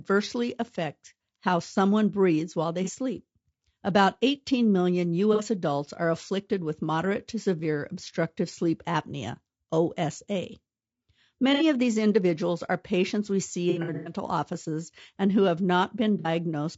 adversely affect how someone breathes while they sleep. About 18 million U.S. adults are afflicted with moderate to severe obstructive sleep apnea, OSA. Many of these individuals are patients we see in our dental offices and who have not been diagnosed